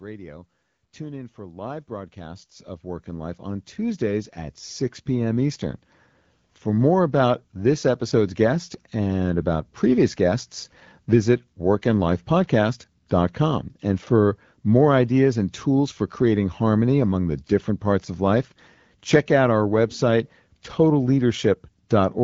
Radio. Tune in for live broadcasts of Work and Life on Tuesdays at 6 p.m. Eastern. For more about this episode's guest and about previous guests, visit workandlifepodcast.com. And for more ideas and tools for creating harmony among the different parts of life, Check out our website, totalleadership.org,